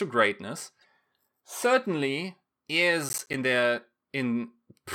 to greatness certainly is in their in